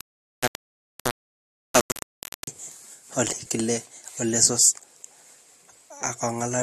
Anee, ko abunu Nandi ole kile Ol Lessos. Akangalali